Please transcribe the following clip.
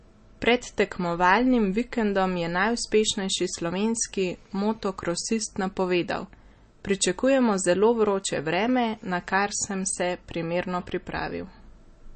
Pred tekmovalnim vikendom je najuspešnejši slovenski motokrosist napovedal: "Pričakujemo zelo vroče vreme, na kar sem se primerno pripravil.